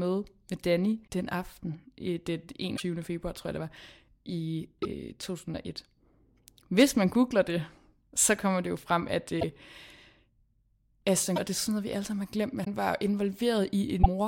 med, med Danny den aften, øh, det 21. februar, tror jeg det var, i øh, 2001. Hvis man googler det, så kommer det jo frem, at... Øh, Aston og det er sådan noget, vi alle sammen har glemt, men han var involveret i en